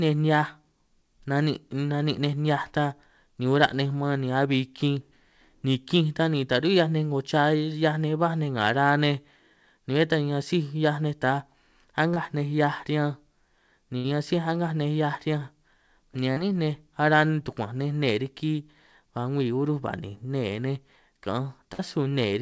nej nihiaj nanin' nanin' nej nihiaj ta ni ura' nej man ni abi kinj, ni kinj ta ni taj run' 'hiaj nej 'ngo cha 'hiaj nej baj nej nga ra'a nej, ni bé ta ñan síj 'hiaj nej ta a'ngaj nej hiaj riñanj ni ñan síj a'ngaj nej hiaaj riñanj, ni a'nín nej ara tukuanj nej nne riki, ba ngwii uruj ba'ninj nnee nej, kaanj tasu nnee